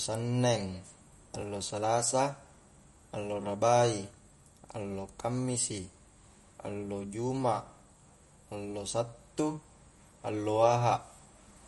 sanneng allo salasa allo arabai allo kammisi allo juma' allo sattu allo aha'